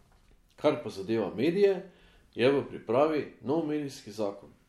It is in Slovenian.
Kar pa zadeva medije, je v pripravi nov medijski zakon.